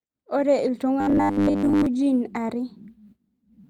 Ore ltunganak nejungu gene are.